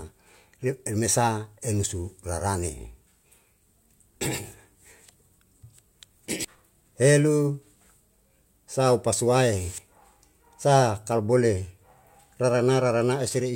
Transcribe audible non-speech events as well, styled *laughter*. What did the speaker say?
mesa e nusu rarane *noise* helu sau pasuae saha kal boleh rarana rarana eseri